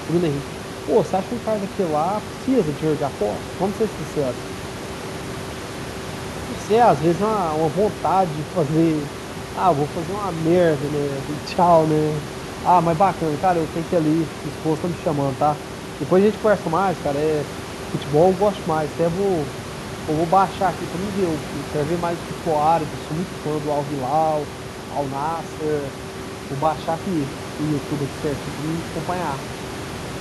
Bruno Henrique. Pô, você acha que um cara daquele lá precisa de dinheiro de aposta? Vamos ser sinceros. Não sei, às vezes é uma, uma vontade de fazer. Ah, vou fazer uma merda, né? E tchau, né? Ah, mas bacana, cara, eu tenho que ir ali. Minha esposa tá me chamando, tá? Depois a gente conversa mais, cara. É, futebol eu gosto mais. Até vou, pô, vou baixar aqui pra me ver. Eu, eu quero ver mais futebol árabe. Eu sou muito fã do Al Hilal, Al Nassr. Vou baixar aqui o YouTube aqui certinho pra me acompanhar.